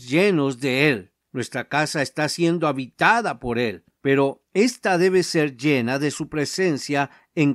llenos de Él. Nuestra casa está siendo habitada por Él, pero ésta debe ser llena de su presencia en